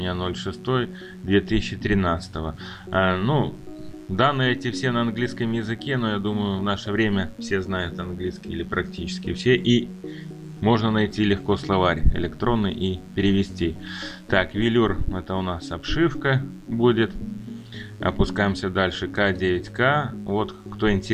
меня 06-2013. Э, ну, Данные эти все на английском языке, но я думаю, в наше время все знают английский или практически все. И можно найти легко словарь электронный и перевести. Так, велюр это у нас обшивка будет. Опускаемся дальше. К9К. Вот кто